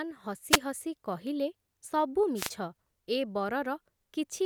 ହସି ହସି କହିଲେ, ସବୁ ମିଛ, ଏ ବରର କିଛି